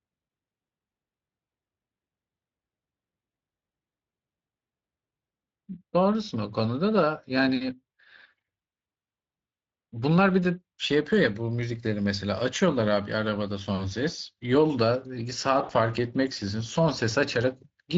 doğrusun o konuda da yani Bunlar bir de şey yapıyor ya bu müzikleri mesela açıyorlar abi arabada son ses. Yolda saat fark etmeksizin son ses açarak